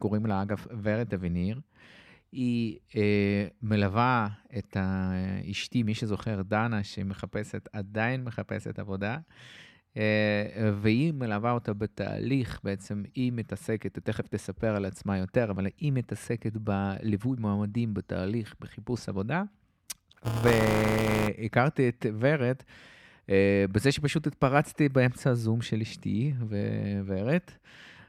קוראים לה, אגב, ורד אביניר. היא אה, מלווה את אה, אשתי, מי שזוכר, דנה, שמחפשת, עדיין מחפשת עבודה. אה, והיא מלווה אותה בתהליך, בעצם היא מתעסקת, תכף תספר על עצמה יותר, אבל היא מתעסקת בליווי מועמדים בתהליך, בחיפוש עבודה. והכרתי את ורד אה, בזה שפשוט התפרצתי באמצע הזום של אשתי וורת,